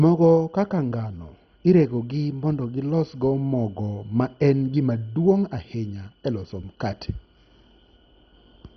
Mogo kaka ngano, iregogi mondo gilosgo mogo, ma en gima duong' ahinya e loso makate.